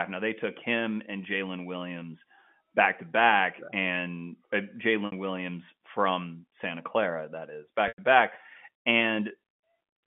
Now they took him and Jalen Williams back to back, and uh, Jalen Williams from Santa Clara, that is back to back, and